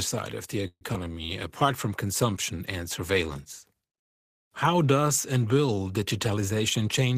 side of the economy, apart from consumption and surveillance? How does and will digitalization change